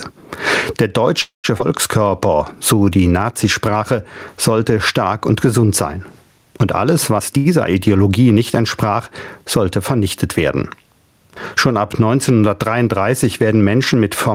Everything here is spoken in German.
Der deutsche Volkskörper, so die Nazisprache, sollte stark und gesund sein. Und alles, was dieser Ideologie nicht entsprach, sollte vernichtet werden. Schon ab 1933 werden Menschen mit